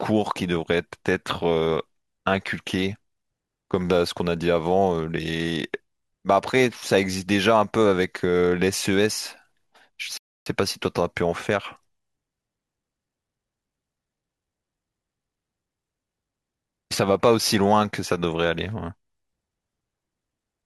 cours qui devraient être euh, inculqués Comme bah, ce qu'on a dit avant, euh, les... bah, après, ça existe déjà un peu avec euh, les SES. Je sais pas si toi, t'as pu en faire. Ça va pas aussi loin que ça devrait aller. Ouais,